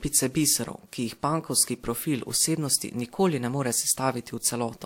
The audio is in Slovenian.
Krpice biserov, ki jih pankovski profil osebnosti nikoli ne more sestaviti v celoto.